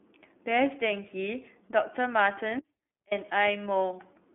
Best Denki Doctor Martens and Eye Mo